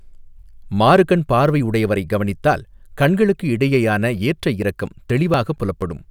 மாறுகண் பார்வை உடையவரைக் கவனித்தால், ​​​​கண்களுக்கு இடையேயான ஏற்றயிறக்கம் தெளிவாகப் புலப்படும்.